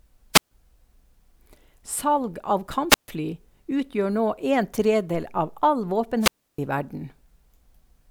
Salg av kampfly utgjør nå en tredel av all våpenhandel i verden.